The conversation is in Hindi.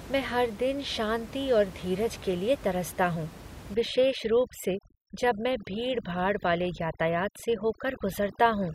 मैं हर दिन शांति और धीरज के लिए तरसता हूँ, विशेष रूप से जब मैं भीड़ भाड़ वाले यातायात से होकर गुजरता हूँ।